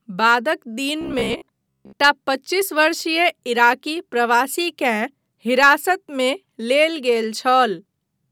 बादक दिनमे, एकटा पच्चीस वर्षीय इराकी प्रवासीकेँ हिरासतमे लेल गेल छल।